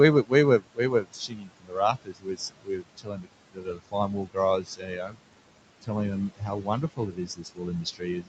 we were we were we were singing from the rafters. We were, we were telling the the fine wool growers, you know, telling them how wonderful it is this wool industry is.